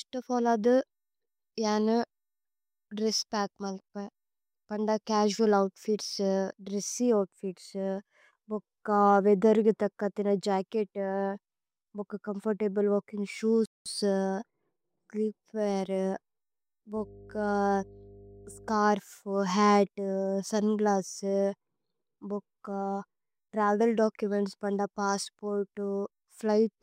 First of all I like to pack my clothes. I like to pack casual outfits dressy. Outfits jacket suitable for the weather. Comfortable walking shoes sleepwear. Scarf, hat, sunglasses, travel documents. Passport, flight